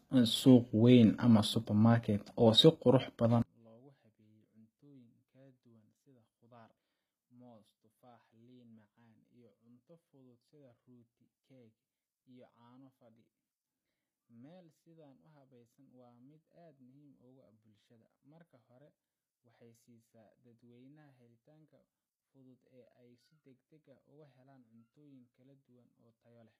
suuq weyn ama supermarket, oo si qurux badan loogu habeeyay cuntooyin kala duwan sida khudaar – moos, tufaax, liin macaan – iyo cunto fudud sida rooti, keeg, iyo caano fadhi. Meel sidan u habaysan waa mid aad muhiim ugu ah bulshada. Marka hore, waxay siisaa dadweynaha helitaanka fudud oo ay si degdeg ah uga helaan cuntooyin kala duwan oo tayo leh.